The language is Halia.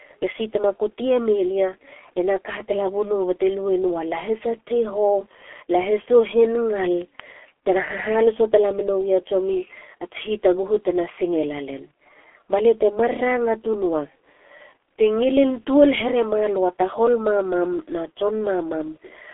be si tema kutie melia ena ka katalabuno ba te lue nou a lahisa tsiho. lahisu hin ngal tena hahaloso tala menowi a tsomi ats hi taguhu tena singe lalen. ba lia temar ranga tun wag. ti ngilin tuol herema lua tahol mamam na tson mamam.